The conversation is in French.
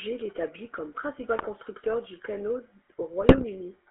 l'établit comme principal constructeur de canaux au Royaume-Uni.